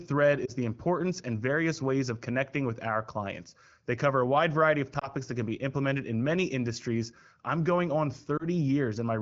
thread is the importance and various ways of connecting with our clients. They cover a wide variety of topics that can be implemented in many industries. I'm going on 30 years in my